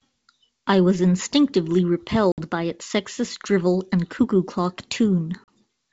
I was instinctively repelled by its sexist drivel and cuckoo-clock tune.